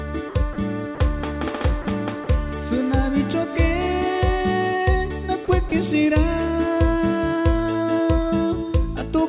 Tsunami choque, no pues quisiera A tu